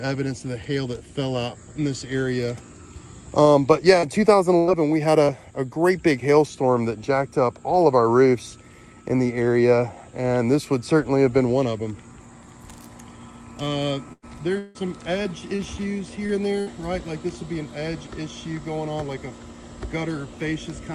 evidence of the hail that fell out in this area um, but yeah in 2011 we had a, a great big hailstorm that jacked up all of our roofs in the area and this would certainly have been one of them uh, there's some edge issues here and there, right? Like this would be an edge issue going on, like a gutter fascia's kind